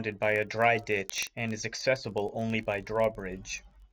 by a dry-ditch and is accessible only by draw-bridge.